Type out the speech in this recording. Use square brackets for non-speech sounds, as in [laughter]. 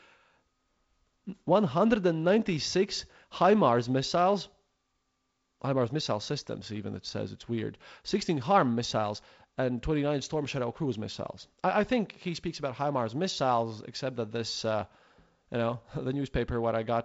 196 HIMARS missiles, HIMARS missile systems, even it says it's weird, 16 HARM missiles, and 29 Storm Shadow cruise missiles. I, I think he speaks about HIMARS missiles, except that this, uh, you know, [laughs] the newspaper, what I got,